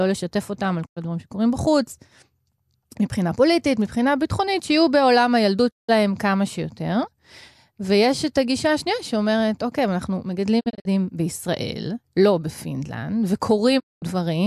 לשתף אותם על הדברים שקורים בחוץ, מבחינה פוליטית, מבחינה ביטחונית, שיהיו בעולם הילדות שלהם כמה שיותר. ויש את הגישה השנייה שאומרת, אוקיי, אנחנו מגדלים ילדים בישראל, לא בפינלנד, וקורים דברים,